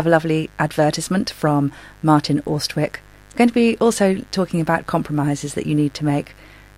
a lovely advertisement from Martin Austwick. It's going to be also talking about compromises that you need to make